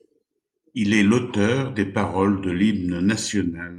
Il est l'auteur des paroles de l'hymne national